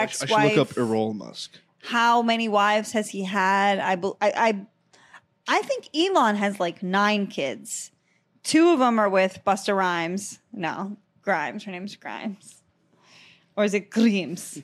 sh- ex I should look up Errol Musk. How many wives has he had? I, I, I, I think Elon has like nine kids. Two of them are with Busta Rhymes. No, Grimes. Her name's Grimes. Or is it Grimes?